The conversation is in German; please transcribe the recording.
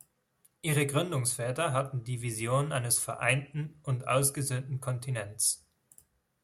Ihre Gründerväter hatten die Vision eines vereinten und ausgesöhnten Kontinents.